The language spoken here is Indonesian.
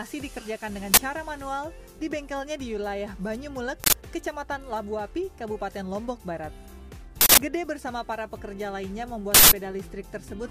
masih dikerjakan dengan cara manual di bengkelnya di wilayah Banyumulek, Kecamatan Labuapi, Kabupaten Lombok Barat. Gede bersama para pekerja lainnya membuat sepeda listrik tersebut